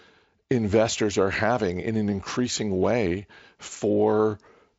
investors are having in an increasing way for